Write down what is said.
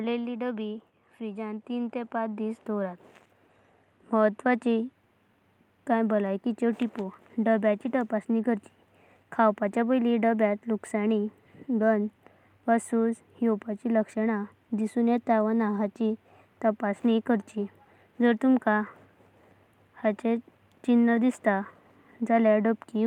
उगडलेले डबे फ्रिजांत तीन ते पाच दिस डावरतात। महत्वाचें कण्या बालायकिचो टिपो। डब्याची तपासणी करची खानवाचे पायली डब्यातें लुकसण। गंजा वा सुजा येवपाची लक्षणा दिसून येता वा ना हाँची तपासणी करची। जरा तुमका हांचे चिन्ह दिसतां झाल्यार डबाकी